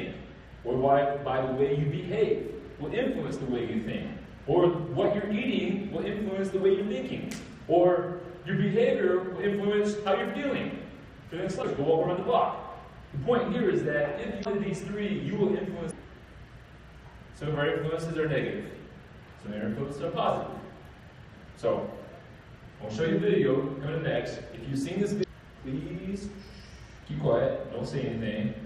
think, or by, by the way you behave will influence the way you think, or what you're eating will influence the way you're thinking, or your behavior will influence how you're feeling. Feeling sluggish, go walk around the block. The point here is that if of these three, you will influence Some of our influences are negative. Some of our influences are positive. So, I'll show you a video coming to next. If you've seen this please keep quiet, don't say anything,